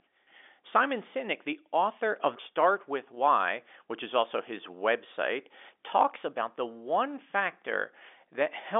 Simon Sinek, the author of Start with Why, which is also his website, talks about the one factor that helps